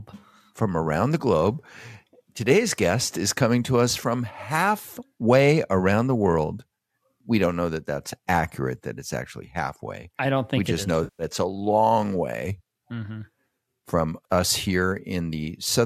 From around the globe. Today's guest is coming to us from halfway around the world we don't know that that's accurate that it's actually halfway i don't think we just is. know it's a long way mm-hmm. from us here in the southern